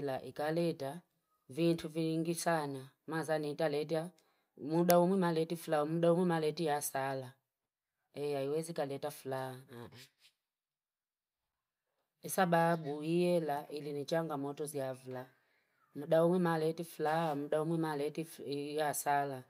yela ikaleta vintu vingi sana. Mazani italetia muda umi maleti flaa, muda umi maleti yasala. aywezi kaleta flaa, haa haa. Kwa sababu hii yela ilinijanga motos ya flaa. Muda umi maleti flaa, muda umi maleti yasala.